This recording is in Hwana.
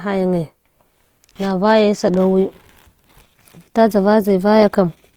uʒshinhayinge navaye sa ɗave vila dʒavadʒi vaya kam